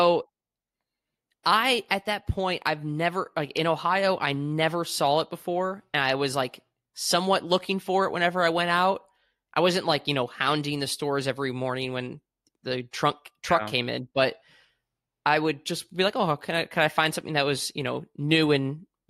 I at that point I've never like in Ohio I never saw it before and I was like somewhat looking for it whenever I went out. I wasn't like, you know, hounding the stores every morning when the trunk truck yeah. came in, but I would just be like, "Oh, can I can I find something that was, you know, new and,